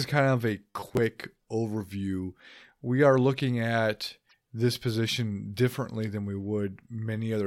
kind of a quick overview, we are looking at this position differently than we would many other